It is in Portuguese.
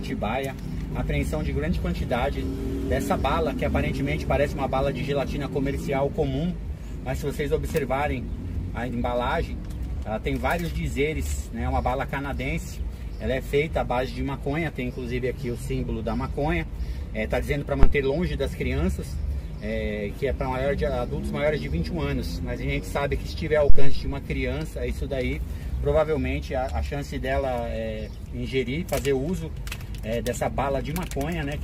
Atibaia. Apreensão de grande quantidade dessa bala, que aparentemente parece uma bala de gelatina comercial comum, mas se vocês observarem a embalagem, ela tem vários dizeres, né? É uma bala canadense. Ela é feita à base de maconha, tem inclusive aqui o símbolo da maconha. Está é, tá dizendo para manter longe das crianças é, que é para maior adultos maiores de 21 anos, mas a gente sabe que se tiver alcance de uma criança, isso daí provavelmente a, a chance dela é, ingerir, fazer uso é, dessa bala de maconha, né, que